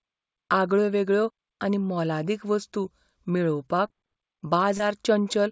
आगळ्योवेगळ्यो आनी मोलादीक वस्तू मेळोवपाक बाजार चंचल